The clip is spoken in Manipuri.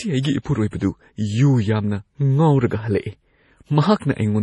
ꯑꯩꯒꯤ ꯏꯄꯨꯔꯣꯏꯕꯗꯨ ꯌꯨ ꯌꯥꯝꯅ ꯉꯥꯎꯔꯒ ꯍꯜꯂꯛꯑꯦ꯫ ꯃꯍꯥꯛꯅ ꯑꯩꯉꯣꯟꯗ